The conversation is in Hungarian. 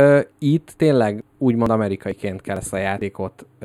itt tényleg úgymond amerikaiként kell ezt a játékot ö,